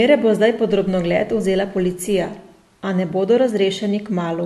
bo zdaj pod drobnogled vzela policija, a ne bodo razrešeni kmalu.